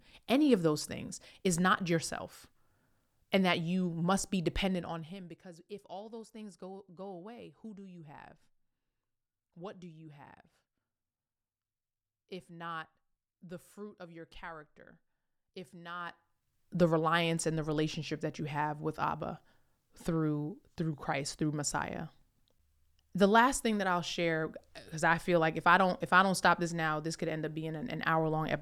any of those things is not yourself. And that you must be dependent on him because if all those things go go away, who do you have? What do you have? If not the fruit of your character, if not the reliance and the relationship that you have with Abba through through Christ, through Messiah. The last thing that I'll share, because I feel like if I don't if I don't stop this now, this could end up being an, an hour long